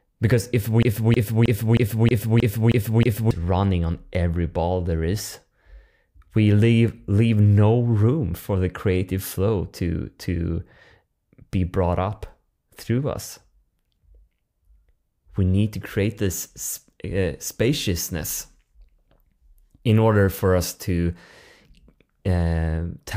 because if we running on every ball there is we leave leave no room for the creative flow to to be brought up through us. We need to create this uh, spaciousness in order for us to uh,